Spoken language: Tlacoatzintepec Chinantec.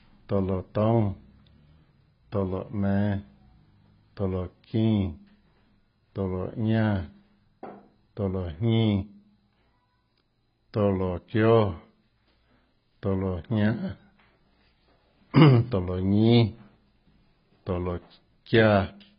tóå loè toúnâ, tóå loè nenå, tóå loè çínã, tóå loè ñánã, tóå loè jñínã, tóå loè çióâ. tóå loè jñánâ, tóå loè ñínâ, tóå loè çiáã.